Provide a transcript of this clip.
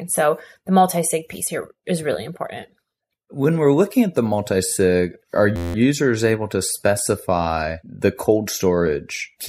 So the multi sig piece here is really important. When we're looking at the multi sig, are users able to specify the cold storage